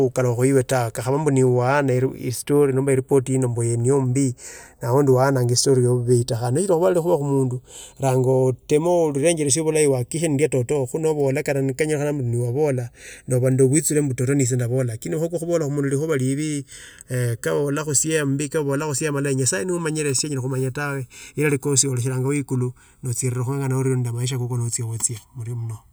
khukalukha khisiwi tawe owene haba niwe waana e stori nombe e ripoti ino mbu niya ommbi mnawe hyo oananya eripoli yo bibihi la khodhi noshiri kosho likhuba khumsin ranga olami orenyelasie bulahi ohakikishi nelia toto lakini khubula ambi sikenyekhonanya takata nyasaye niyo omanyile shikhere kho manya tawe, era likosi ole shiranga vikhulu nosierorakhua ne orenda mmaisha kokhone utsie utsie.